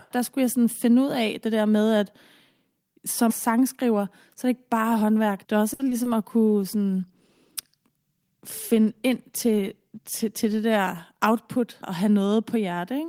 Der skulle jeg sådan finde ud af det der med, at som sangskriver, så er det ikke bare håndværk. Det er også ligesom at kunne sådan finde ind til til, til det der output og have noget på hjertet. Ikke?